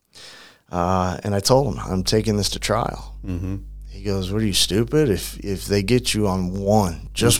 Uh, and I told him, I'm taking this to trial Mm-hmm. He goes, "What are you stupid? If if they get you on one, just